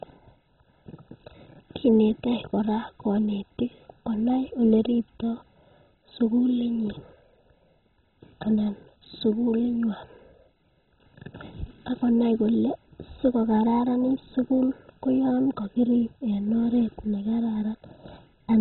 kinetet koraa konetik konao ole ripto sukulit nyin ana sukulit nywan akonai kole sikokararnit sukul koyon kokirip en oret nekararan